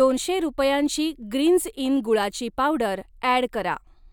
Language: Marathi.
दोनशे रुपयांची ग्रीन्झ इन गुळाची पावडर ॲड करा.